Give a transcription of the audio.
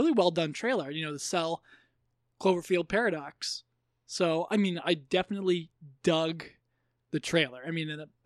really well done trailer, you know, the Cell Cloverfield paradox. So, I mean, I definitely dug the trailer. I mean, and, uh,